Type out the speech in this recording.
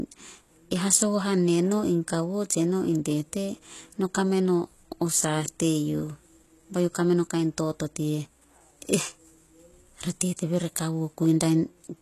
e hasagohan neno in kawo tse no in tete no kame no o saah teyouh. Be youh kame no kain totot i eh, re tete bere kawo kui dain